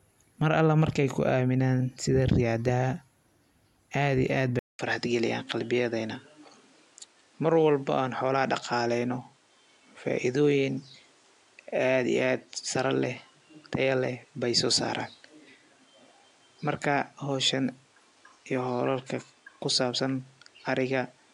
mar ala marki ay ku aminan siya rada aah ad iyo ad ay u faraxgaliyaan qalbiyadeena marwalba an xoolaha daqaleyno faidho weyn ad iyo ad sara lee taya leeh baay so saran marka hawshan iyo hawlal kale kusabsan ariga